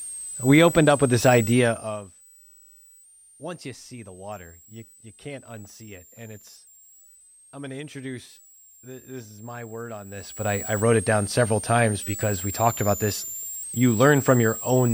we opened up with this idea of once you see the water, you you can't unsee it, and it's. I'm going to introduce. This is my word on this, but I, I wrote it down several times because we talked about this. You learn from your own